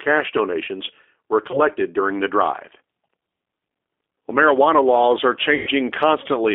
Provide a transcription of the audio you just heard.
cash donations were collected during the drive. Well, marijuana laws are changing constantly